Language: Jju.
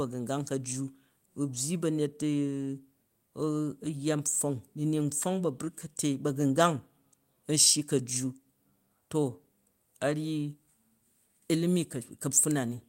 ba̱gu̱ ngan kajju, u byyi ba̱nyet yya npfon, ninjat npfon an shyi ka̱jj, a̱ ryyi ilimi.